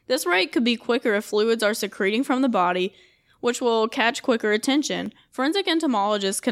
This rate could be quicker if fluids are secreting from the body, which will catch quicker attention. Forensic entomologists can